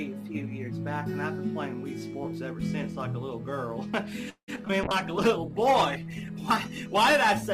Wii a few years back, and I've been playing Wii Sports ever since, like a little girl. I mean, like a little boy. Why, why did I say